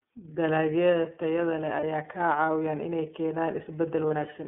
Dalagyada tayada leh ayaa ka caawiya inay keenaan isbeddel wanaagsan.